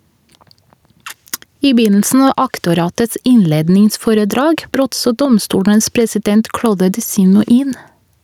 I begynnelsen av aktoratets innledningsforedrag brøt så domstolens president Claude Disimo inn.